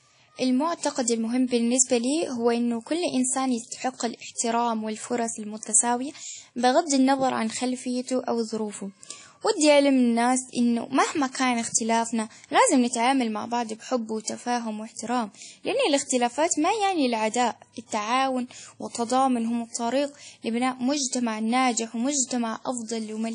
المعتقد المهم بالنسبة لي هو إن كل إنسان يستحق الإحترام والفرص المتساوية، بغض النظر عن خلفيته أو ظروفه، وديال من الناس إنه مهما كان إختلافنا لازم نتعامل مع بعض بحب وتفاهم وإحترام، لإن الإختلافات ما يعني العداء بالتعاون، وتضامنهم طريق لبناء مجتمع ناجح، ومجتمع أفضل ومليء